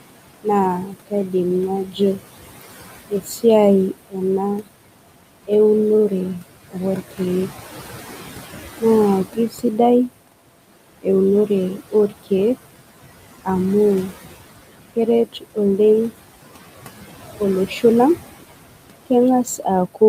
naa kaidim najo esiai enaa eunore oorkie, kasidai eunore oorkie amu keret oleng olosho Lang ,kengas aku